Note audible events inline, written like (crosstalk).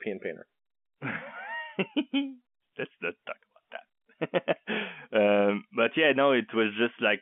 painter. (laughs) (laughs) Let's not talk about that. (laughs) um, but yeah, no, it was just like